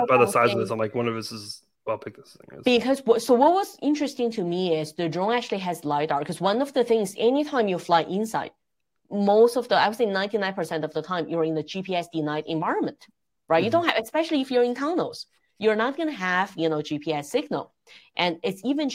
by the size of this. I'm like, one of this is well picked this thing is. Because what, so what was interesting to me is the drone actually has lidar. Because one of the things, anytime you fly inside, most of the I would say ninety nine percent of the time you're in the GPS denied environment, right? Mm-hmm. You don't mm-hmm. have, especially if you're in tunnels, you're not going to have you know GPS signal, and it's even